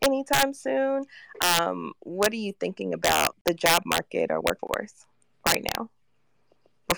anytime soon? Um, what are you thinking about the job market or workforce right now? Before